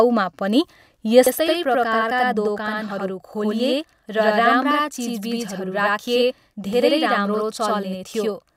पनि यस्तै प्रकारका दोकानहरू खोलिए र राम्रा चिजबिजहरू राखिए धेरै राम्रो चल्ने थियो,